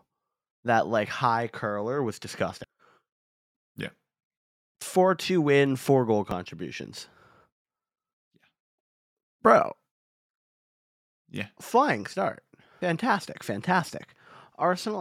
that like high curler, was disgusting. Yeah. Four two win, four goal contributions. Yeah. Bro. Yeah. Flying start. Fantastic. Fantastic. Arsenal